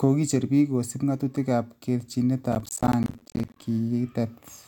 Kokicher biik kosiib ngatutikab kerchinetab sang� chekikitet